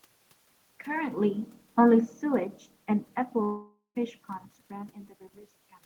Currently, only sewage and effluent fish ponds run in the river's channel.